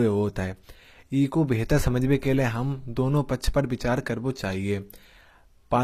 होता है। पति को बेहतर समझने के लिए हम दोनों पक्ष पर विचार करना चाहिए।